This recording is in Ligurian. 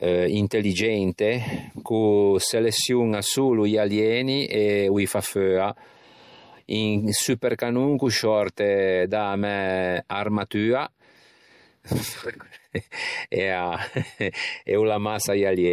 intelligente ch'o seleçioña solo i alieni e o î fa feua un super cannon ch'o sciòrte da-a mæ armatua e o ammassa i